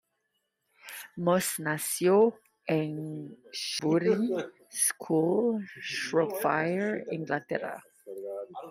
Moss nació en Shrewsbury School, Shropshire, Inglaterra.